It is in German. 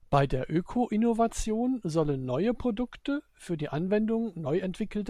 Bei der Öko-Innovation sollen neue Produkte für die Anwendung neu entwickelter